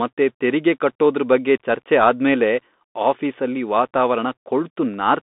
ಮತ್ತೆ ತೆರಿಗೆ ಕಟ್ಟೋದ್ರ್ ಬಗ್ಗೆ ಚರ್ಚೆ ಆದ್ಮೇಲೆ ಆಫೀಸಲ್ಲಿ ವಾತಾವರಣ ಕೊಳ್ತು ನಾರ್ತಿರೋ